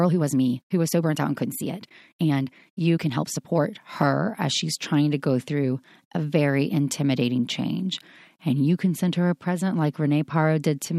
who was me, who was so burnt out and couldn't see it and you can help support her as she's trying to go through a very intimidating change. And you can send her a present like Renee Paro did to